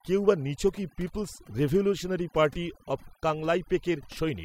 কেউ বা নিছকই পিপল্স, রেভলিউশনারি পার্টি, অব, কাংলাইপেকএর সৈনিক